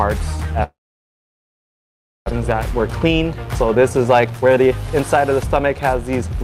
parts that were cleaned. So this is like where the inside of the stomach has these